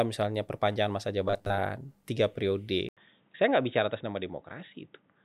misalnya perpanjangan masa jabatan tiga periode, saya nggak bicara atas nama demokrasi itu.